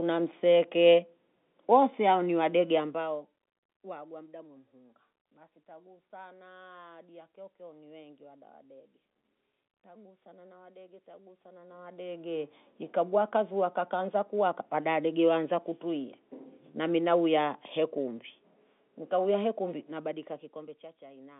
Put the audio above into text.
kuna mseke wosi hao ni wadege amabo huamdabu mhunda basi taguu sanaa hadi ya kyokyo ni wengi wadadege tagusana nawadege tagusana na wadege, ikagua kasi waka kanza kuwaka wadadege waanza kutuia nami nauyaa hekumbi, nikahuya hekumbi nabadika kikombe cha chai nanywa